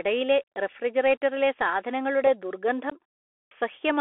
കടയിലെ റഫ്രിജറേറ്ററിലെ സാധനങ്ങളുടെ ദുർഗന്ധം അസഹ്യമാ.